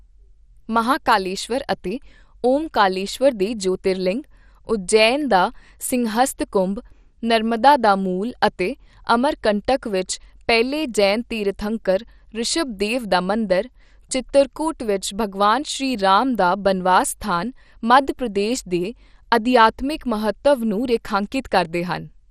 ਮਹਾਕਾਲੇਸ਼ਵਰ ਅਤੇ ਓਮਕਾਰੇਸ਼ਵਰ ਦੇ ਜਯੋਤਿਰਲਿੰਗ, ਉਜੈਨ ਦਾ ਸਿੰਹਸਥ ਕੁੰਭ, ਨਰਮਦਾ ਦਾ ਮੂਲ ਅਤੇ ਅਮਰਕੰਟਕ ਵਿੱਚ ਪਹਿਲੇ ਜੈਨ ਤੀਰਥੰਕਰ ਰਿਸ਼ਭਦੇਵ ਦਾ ਮੰਦਰ, ਚਿੱਤਰਕੂਟ ਵਿੱਚ ਭਗਵਾਨ ਸ਼੍ਰੀ ਰਾਮ ਦਾ ਬਨਵਾਸ ਸਥਾਨ, ਮੱਧ ਪ੍ਰਦੇਸ਼ ਦੇ ਅਧਿਆਤਮਿਕ ਮਹੱਤਵ ਨੂੰ ਰੇਖਾਂਕਿਤ ਕਰਦੇ ਹਨ।